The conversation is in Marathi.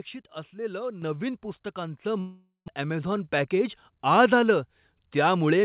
अपेक्षित असलेलं नवीन पुस्तकांचं अमेझॉन पॅकेज आज आलं त्यामुळे